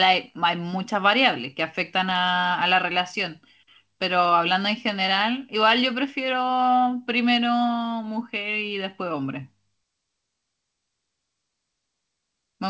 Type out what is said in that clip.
hay, hay muchas variables que afectan a a la relación. Pero hablando en general, igual yo prefiero primero mujer y después hombre. Me